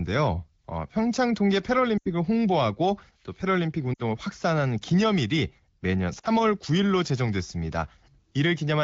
하는데요. 어, 평창 동계 패럴림픽을 홍보하고 또 패럴림픽 운동을 확산하는 기념일이 매년 3월 9일로 제정됐습니다. 이를 기념하는